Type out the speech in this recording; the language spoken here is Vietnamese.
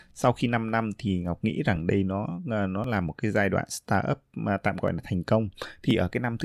sau khi 5 năm thì Ngọc nghĩ rằng đây nó à, nó là một cái giai đoạn startup mà tạm gọi là thành công thì ở cái năm thứ